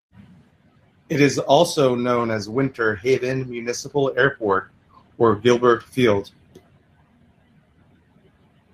It is also known as Winter Haven Municipal Airport or Gilbert Field.